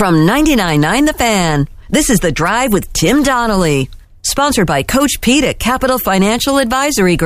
from 99.9 The Fan. This is The Drive with Tim Donnelly, sponsored by Coach Pete at Capital Financial Advisory